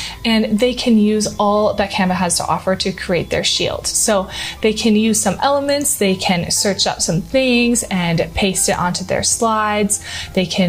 and they can use all that Canva has to offer to create their shield. So they can use some elements, they can search up some things and paste it onto their their slides. They can